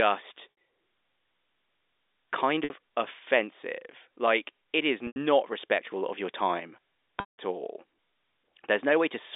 just kind of offensive. Like, it is not respectful of your time at all. There's no way to